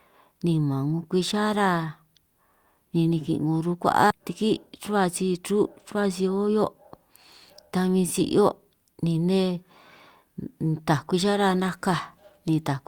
ni man 'ngo kwichara, ni nikin 'ngo chrukua'a tiki' ruhua si-ru' ruhua si-ollo' ta bi si 'hio', ni nne taj kwichara nakaj ni taj